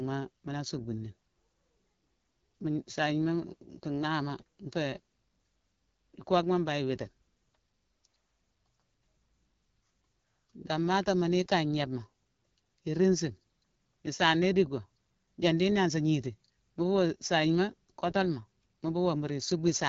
gnaghma mu la suckbuni. mu-sayima fu nahama ifé- ikockma bangh iwitine. Domatooma ni ikaye gnébma, iriisime. isaana idick go. Jani inansi gniti, buwo sayima, kotolma mu buwo buru isucbu